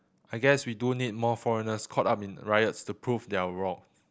I guess we do need more foreigners caught up in riots to prove their worth